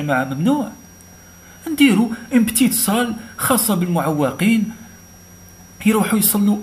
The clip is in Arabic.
الجماعه ممنوع نديرو ان بتيت صال خاصه بالمعوقين كيروحوا يصلوا